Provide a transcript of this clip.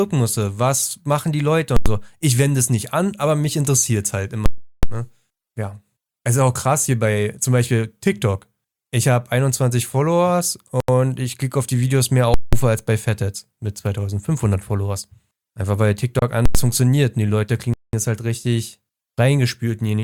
was machen die Leute so. Ich wende es nicht an, aber mich interessiert es halt immer. Ne? Ja. Also auch krass hier bei zum Beispiel TikTok. Ich habe 21 Followers und ich klicke auf die Videos mehr Aufrufe als bei Fatheads mit 2500 Followers. Einfach weil TikTok anders funktioniert und die Leute kriegen es halt richtig reingespült in